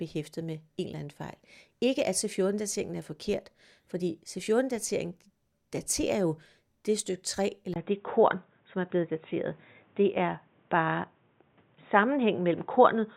behæftet med en eller anden fejl. Ikke at C14-dateringen er forkert, fordi C14-datering daterer jo det stykke træ eller det korn, som er blevet dateret. Det er bare sammenhæng mellem kornet